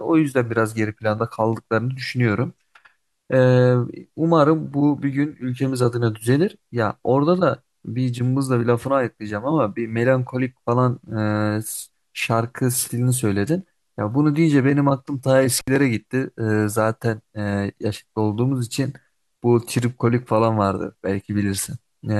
O yüzden biraz geri planda kaldıklarını düşünüyorum. Ee, umarım bu bir gün ülkemiz adına düzelir. Ya orada da bir cımbızla bir lafını ayıklayacağım ama bir melankolik falan e, s- şarkı stilini söyledin. Ya bunu deyince benim aklım ta eskilere gitti. Ee, zaten e, yaşlı olduğumuz için bu tripkolik falan vardı belki bilirsin.